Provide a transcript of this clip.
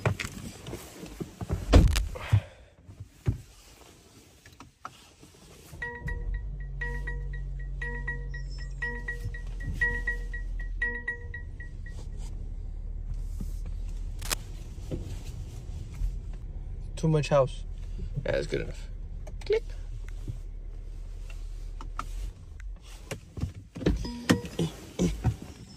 Too much house. Yeah, that's good enough. Click.